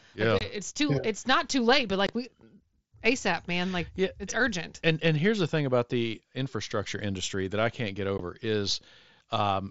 Yeah. it's too. Yeah. It's not too late, but like we ASAP, man. Like yeah. it's urgent. And and here's the thing about the infrastructure industry that I can't get over is, um,